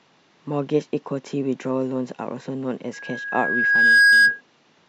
mortgage equity withdrawal loans are also known as cash out refinancing